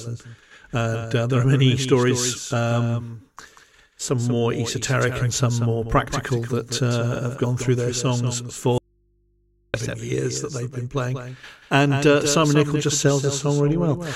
and and uh, there are many stories, um, some more esoteric and some more practical, that uh, have gone through their songs for 57 years that they've been playing. And uh, Simon Nicol just sells the song really well.